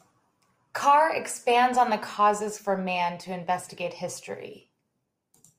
Carr expands on the causes for man to investigate history.